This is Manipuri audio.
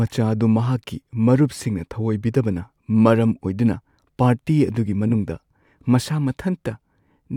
ꯑꯗꯨ ꯃꯍꯥꯛꯀꯤ ꯃꯔꯨꯞꯁꯤꯡꯅ ꯊꯑꯣꯏꯕꯤꯗꯕꯅ ꯃꯔꯝ ꯑꯣꯏꯗꯨꯅ ꯄꯥꯔꯇꯤ ꯑꯗꯨꯒꯤ ꯃꯅꯨꯡꯗ ꯃꯁꯥ ꯃꯊꯟꯇ